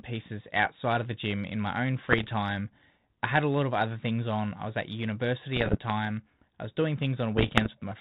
pieces outside of the gym in my own free time. I had a lot of other things on. I was at university at the time. I was doing things on weekends with my